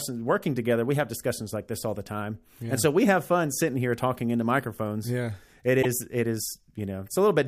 working together. We have discussions like this all the time, yeah. and so we have fun sitting here talking into microphones. Yeah, it is. It is. You know, it's a little bit